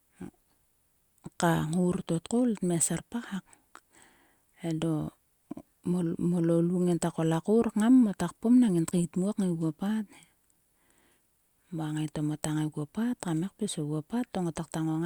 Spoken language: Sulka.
ka ngour to tkoul. Tmia serpak hak. Endo molo lu ngingta kol a kour kngam, mota kpom nang rigin tkeit muo oguo pat he. Moa ngai to mota ngai guo pat to ngotakta ngongai